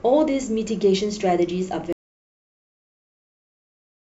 all these mitigation strategies are very